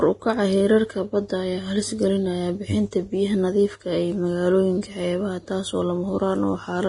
u kaca heerarka badda ayaa halis gelinaya bixinta biyaha nadiifka ah ee magaalooyinka xeebaha ah, taasoo lama huraan u ah xalal